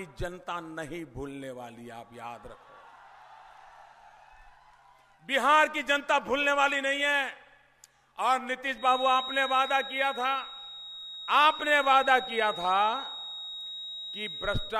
की जनता नहीं भूलने वाली आप याद रखो बिहार की जनता भूलने वाली नहीं है और नीतीश बाबू आपने वादा किया था आपने वादा किया था कि